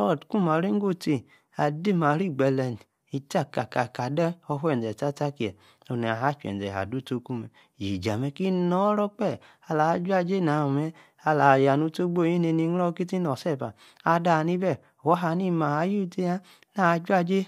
yaa nom mae, Jeć tíakaka adım marron chei, ono-eyi, ahaa chezei adutiku mae. yadıma inorokpe, ador anii bae na anoora?